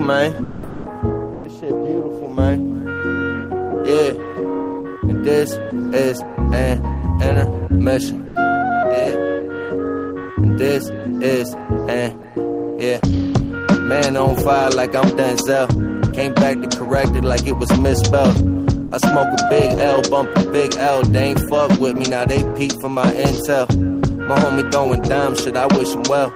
man. This shit beautiful, man. Yeah. And this is an intermission. Yeah. And this is an yeah. Man on fire like I'm Denzel. Came back to correct it like it was misspelled. I smoke a big L, bump a big L. They ain't fuck with me, now they peep for my intel. My homie throwing dime shit, I wish him well.